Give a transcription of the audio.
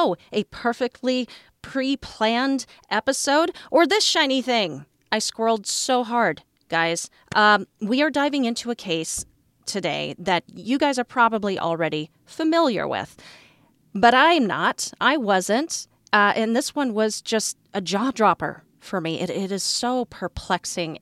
oh, a perfectly pre planned episode or this shiny thing. I squirreled so hard, guys. Um, we are diving into a case today that you guys are probably already familiar with, but I'm not. I wasn't. Uh, and this one was just a jaw dropper for me. It, it is so perplexing